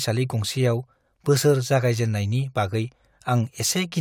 फरायसालि गंसेयाव बोसोर जागायजेननायनि बागै आं एसे